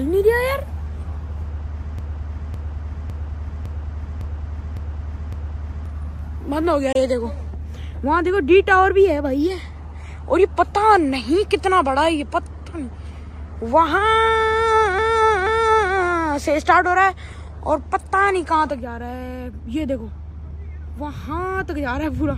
नहीं दिया यार बंद हो गया ये देखो वहां देखो डी टावर भी है भाई ये और ये पता नहीं कितना बड़ा है ये पता नहीं वहाँ से स्टार्ट हो रहा है और पता नहीं कहाँ तक जा रहा है ये देखो वहाँ तक जा रहा है पूरा